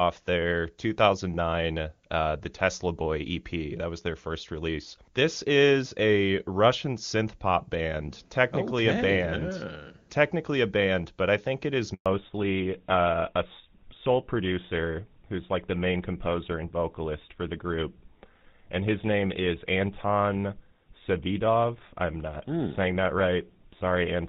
off their 2009 uh, The Tesla Boy EP. That was their first release. This is a Russian synth pop band, technically okay, a band. Yeah. Technically a band, but I think it is mostly uh, a sole producer who's like the main composer and vocalist for the group. And his name is Anton Sevidov. I'm not mm. saying that right. Sorry,